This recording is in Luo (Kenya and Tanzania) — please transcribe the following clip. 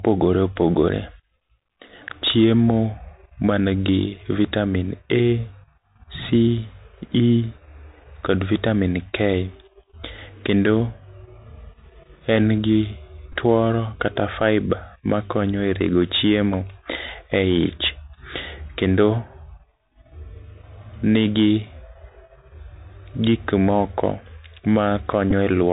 mopogore opogore . Chiemo manigi vitamin A,C,E kod vitamin K kendo en gi tuoro kata fiber makonyo e riwo chiemo e ich kendo nigi gik moko makonyo e